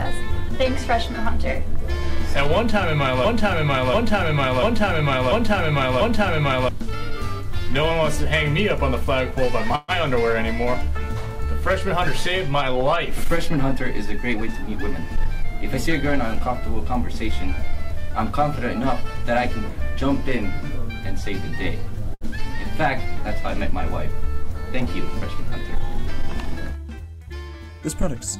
best. Thanks, freshman Hunter. At one time in my life, no one wants to hang me up on the flagpole by my underwear anymore. The freshman hunter saved my life. freshman hunter is a great way to meet women. If I see a girl in an uncomfortable conversation, I'm confident enough that I can jump in and save the day. In fact, that's how I met my wife. Thank you, Freshman Hunter. This product is